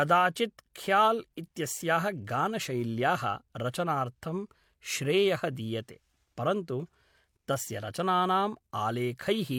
कदाचित् ख़्याल् इत्यस्याः गानशैल्याः रचनार्थं श्रेयः दीयते, परन्तु तस्य रचनानां आलेखैः